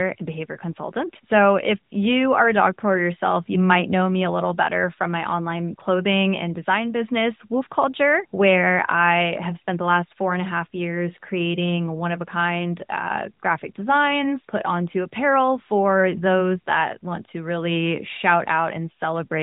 and behavior consultant. So, if you are a dog pro yourself, you might know me a little better from my online clothing and design business, Wolf Culture, where I have spent the last four and a half years creating one of a kind uh, graphic designs put onto apparel for those that want to really shout out and celebrate